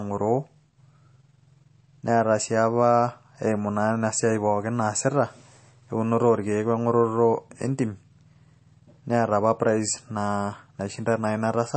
ang'oroo. Neeta si apa eimu na inasiai pooki naasita, eunoto orkeek weng'oroto entim, neeta apa prize naishinda apa inatasat